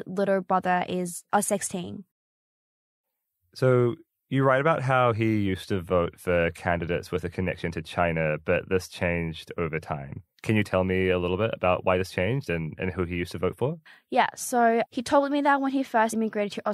little brother is a uh, 16 so you write about how he used to vote for candidates with a connection to China, but this changed over time. Can you tell me a little bit about why this changed and, and who he used to vote for? Yeah, so he told me that when he first immigrated to